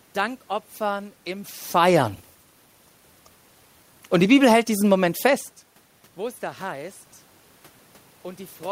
Dankopfern, im Feiern. Und die Bibel hält diesen Moment fest wo es da heißt, und die Freude